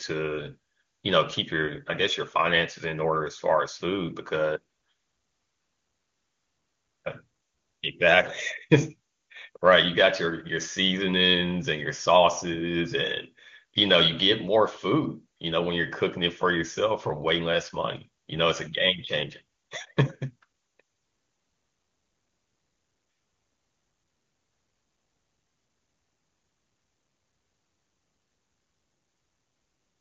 to, you know, keep your, I guess, your finances in order as far as food because yeah, exactly. Right, you got your your seasonings and your sauces and you know, you get more food, you know, when you're cooking it for yourself for way less money. You know, it's a game changer.